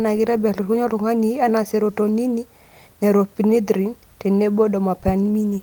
na keitobirr elukunya oltung'ani anaa serotonini, neropinephrine tenebo dopamini.